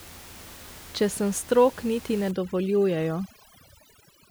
Če sem strog, niti ne dovoljujejo.